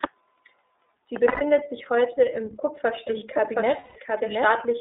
Sie befindet sich heute im Kupferstichkabinett der Staatlichen